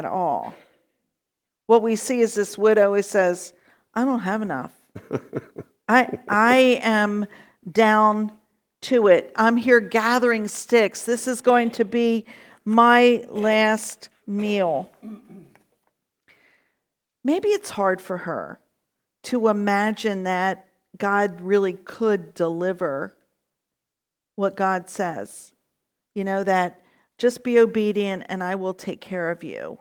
all. What we see is this widow who says, I don't have enough. I, I am down to it. I'm here gathering sticks. This is going to be my last meal. Maybe it's hard for her to imagine that God really could deliver what God says. You know, that just be obedient and I will take care of you.